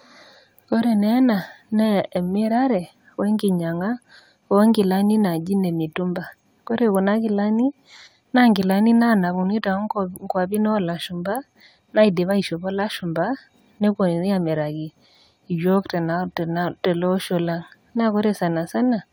Ore nee ena na emirare wenkinyaga onkilani naji nemutumba, ore kun kilani naa ngilani naanapuni tonkuapi olashumba naidipa aishopo lashumba ,neeponunui amiraki yiok teleosho le kenya, na ore sanasana